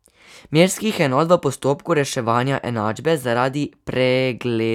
Merskih enot v postopku reševanja enačbe zaradi preglednosti